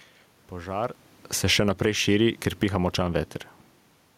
Požar se še naprej širi, ker piha močan veter.